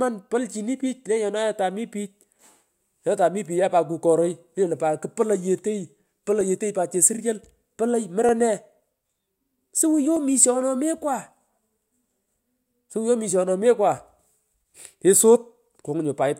polchini pich lenyeno ye tami pich ye pat kukoroy kpolo yeteyi kpolo yeteyi suwuyi omishonu omekwa suwuyi omishonu omekwa mmh kisut kunguri nyuu pat yeteyi